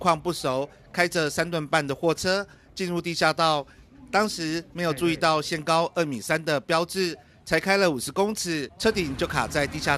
况不熟，开着三吨半的货车进入地下道，当时没有注意到限高二米三的标志。才开了五十公尺，车顶就卡在地下